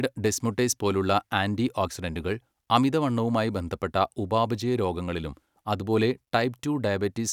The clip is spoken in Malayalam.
ഡിസ്മുട്ടേസ് പോലുള്ള ആന്റിഓക്സിഡന്റുകൾ അമിതവണ്ണവുമായി ബന്ധപ്പെട്ട ഉപാപചയ രോഗങ്ങളിലും അതുപോലെ ടൈപ്പ് റ്റു ഡയബറ്റിസ്